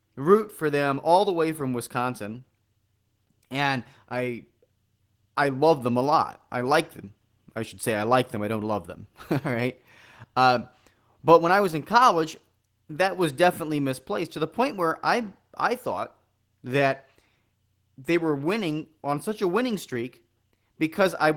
root for them all the way from Wisconsin, and I I love them a lot. I like them. I should say I like them. I don't love them. All right. Uh, but when I was in college, that was definitely misplaced to the point where I I thought that they were winning on such a winning streak because I